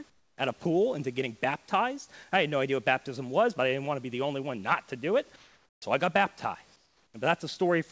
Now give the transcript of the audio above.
at a pool into getting baptized. I had no idea what baptism was, but I didn't want to be the only one not to do it, so I got baptized. But that's a story for